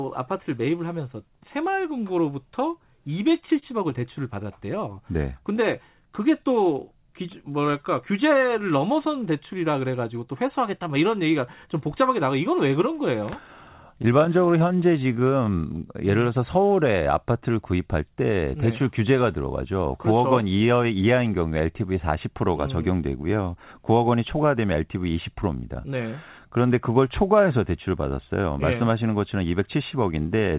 아파트를 매입을 하면서 새마을금고로부터 270억을 대출을 받았대요. 네. 근데 그게 또 기주, 뭐랄까 규제를 넘어선 대출이라 그래가지고 또 회수하겠다 막 이런 얘기가 좀 복잡하게 나가 이건 왜 그런 거예요? 일반적으로 현재 지금 예를 들어서 서울에 아파트를 구입할 때 네. 대출 네. 규제가 들어가죠. 그렇죠. 9억 원 이하, 이하인 경우 LTV 40%가 음. 적용되고요. 9억 원이 초과되면 LTV 20%입니다. 네. 그런데 그걸 초과해서 대출을 받았어요. 예. 말씀하시는 것처럼 270억인데